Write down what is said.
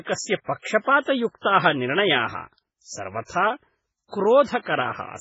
पक्षपातयुक्ताः निर्णयाः सर्वथा क्रोधकराः